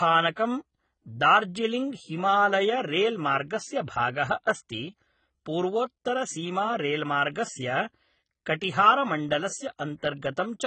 दार्जिलिङ्गहिमालयरेलमार्गस्य भागः अस्ति, पूर्वोत्तरसीमारेलमार्गस्य कटिहारमण्डलस्य अन्तर्गतं च